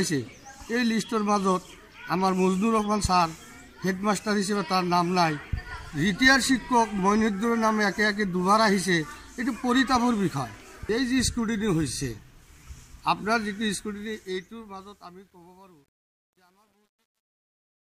উলাইছে এই লিস্টর মাজত আমার মজনুর রহমান স্যার হেডমাস্টার হিসেবে তার নাম নাই রিটায়ার শিক্ষক মইনুদ্দুর নামে একে একে দুবার আছে এটি পরিতাপর বিষয় এই যে স্কুটিনি হয়েছে আপনার যে স্কুটিনি এইটোর মাজত আমি কব পারো যে আমার মজনু স্যারে তিনবার